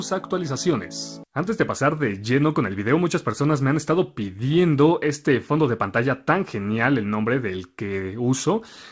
actualizaciones. Antes de pasar de lleno con el video, muchas personas me han estado pidiendo este fondo de pantalla tan genial, el nombre del que uso.